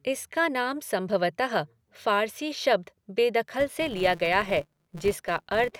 इसका नाम संभवतः फ़ारसी शब्द बेदखल से लिया गया है, जिसका अर्थ